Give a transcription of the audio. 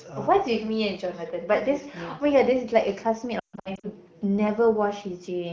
what's with me and Jonathan but that's oh-my-god there's this classmate of mine who never wash his jeans